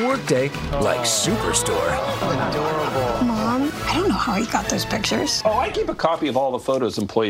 work day like Superstore. Adorable. Mom, I don't know how he got those pictures. Oh, I keep a copy of all the photos employees